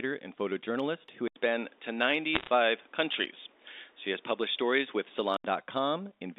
and photojournalist who has been to 95 countries. She has published stories with Salon.com, in